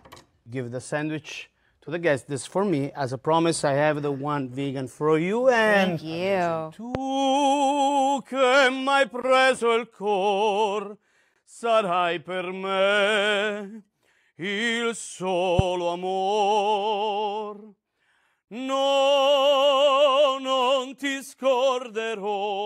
Give the sandwich to the guys, This for me, as a promise, I have the one vegan for you and. Thank you. Tu che preso il cor, sarai per me il solo amor. No, non ti scorderò,